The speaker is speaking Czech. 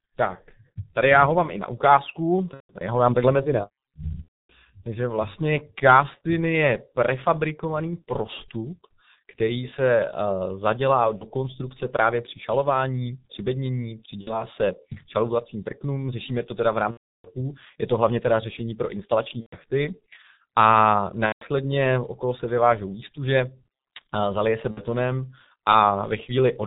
Tak, tady já ho mám i na ukázku, tady já ho dám takhle mezi nás. Takže vlastně castin je prefabrikovaný prostup, který se uh, zadělá do konstrukce právě při šalování, při bednění, přidělá se šalovacím prknům, řešíme to teda v rámci stropů, je to hlavně teda řešení pro instalační šachty a následně okolo se vyvážou výstuže, uh, eh, zalije se betonem a ve chvíli